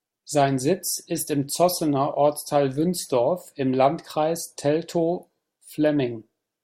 Sein Sitz ist im Zossener Ortsteil Wünsdorf im Landkreis Teltow-Fläming.